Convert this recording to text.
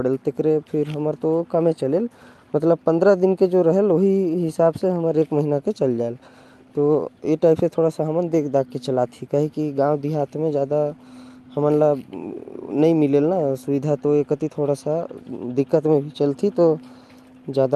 हमर 15 दिन के हिसाब से महीने भर के सब्जी